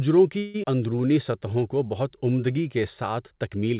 حجروں کی اندرونی سطحوں کو بہت عمدگی کے ساتھ تکمیل